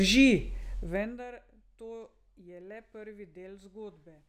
Drži, vendar to je le prvi del zgodbe.